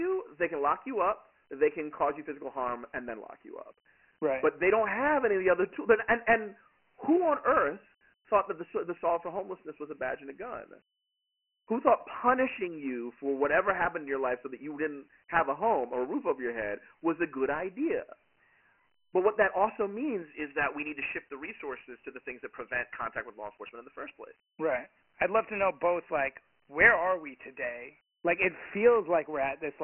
you, they can lock you up, they can cause you physical harm, and then lock you up. Right. But they don't have any of the other tools. And and who on earth thought that the the solve for homelessness was a badge and a gun? who thought punishing you for whatever happened in your life so that you didn't have a home or a roof over your head was a good idea. But what that also means is that we need to shift the resources to the things that prevent contact with law enforcement in the first place. Right. I'd love to know both like where are we today? Like it feels like we're at this